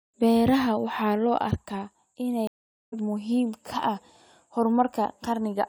Beeraha waxa loo arkaa inay muhiim ah ka yihiin horumarka qaranka.